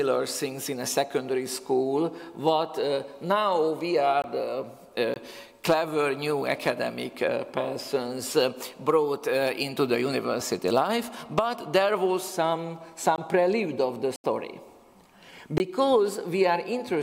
things in a secondary school. But uh, now we are the, uh, clever new academic uh, persons uh, brought uh, into the university life, but there was some, some prelude of the story. Because we are interested